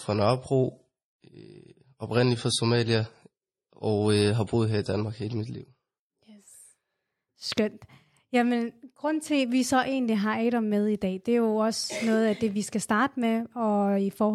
fra Nørrebro, øh, oprindeligt fra Somalia, og øh, har boet her i Danmark hele mit liv. Yes. Skønt. Jamen, grund til, at vi så egentlig har Adam med i dag, det er jo også noget af det, vi skal starte med, og i forhold